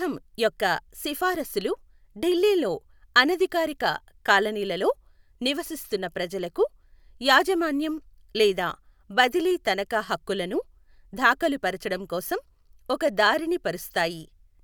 యొక్క సిఫారసులు ఢిల్లీలో అనధికారిక కాలనీలలో నివసిస్తున్న ప్రజలకు యాజమాన్యం లేదా బదిలీ తనఖా హక్కు లను దాఖలు పరచడం కోసం ఒక దారిని పరుస్తాయి.